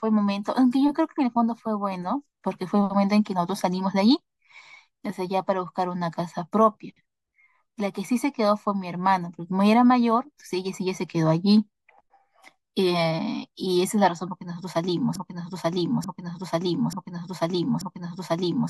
fue el momento, aunque yo creo que en el fondo fue bueno, porque fue el momento en que nosotros salimos de allí, desde allá para buscar una casa propia. La que sí se quedó fue mi hermana, porque como ella era mayor, entonces ella sí ya se quedó allí. eh, y esa es la razón por la que nosotros salimos,